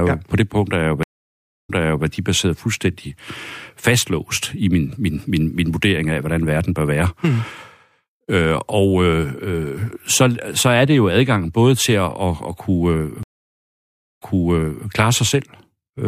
jo, ja. På det punkt er jeg jo værdibaseret fuldstændig fastlåst i min, min, min, min vurdering af, hvordan verden bør være. Mm. Øh, og øh, øh, så, så er det jo adgang både til at, at, at kunne øh, klare sig selv,